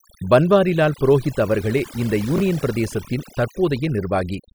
பன்வாரிலால் புரோஹித் அவர்களே இந்த யூனியன் பிரதேசத்தின் தற்போதைய நிர்வாகி.